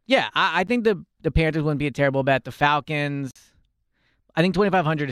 yeah, I, I think the the Panthers wouldn't be a terrible bet. The Falcons I think 2500